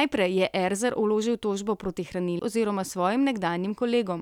Najprej je Erzar vložil tožbo proti hranilnici oziroma svojim nekdanjim kolegom.